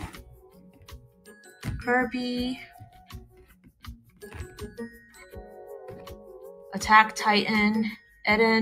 Kirby, Attack Titan, Eren,